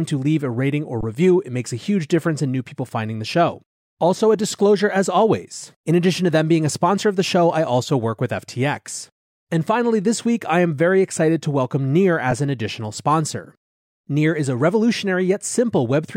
to leave a rating or review. It makes a huge difference in new people finding the show. Also, a disclosure as always. In addition to them being a sponsor of the show, I also work with FTX. And finally, this week, I am very excited to welcome Near as an additional sponsor. Near is a revolutionary yet simple Web3